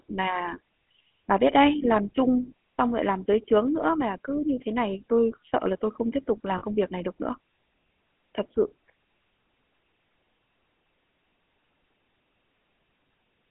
mà bà biết đấy làm chung xong lại làm dưới trướng nữa mà cứ như thế này tôi sợ là tôi không tiếp tục làm công việc này được nữa thật sự